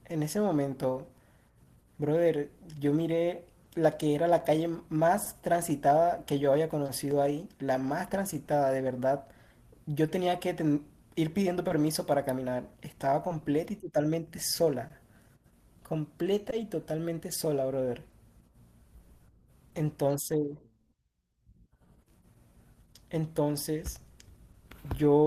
En ese momento, brother, yo miré la que era la calle más transitada que yo había conocido ahí. La más transitada, de verdad. Yo tenía que ten- ir pidiendo permiso para caminar. Estaba completa y totalmente sola. Completa y totalmente sola, brother. Entonces, entonces yo